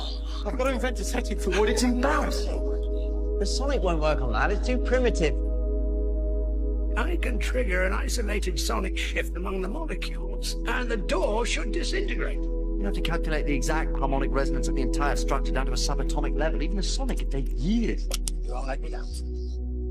I've got to invent a setting for wood. It's embarrassing. The sonic won't work on that. It's too primitive. I can trigger an isolated sonic shift among the molecules, and the door should disintegrate. You have to calculate the exact harmonic resonance of the entire structure down to a subatomic level. Even a sonic could take years. You won't let me down.